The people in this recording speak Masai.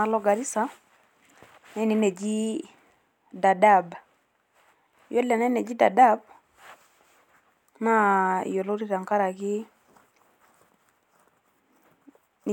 Garissa ne ene neji Dadaab ,yiolo ene neji Dadaab naa yioloti tenkaraki